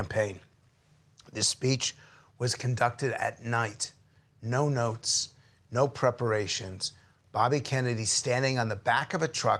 campaign. This speech was conducted at night. No notes, no preparations. Bobby Kennedy standing on the back of a truck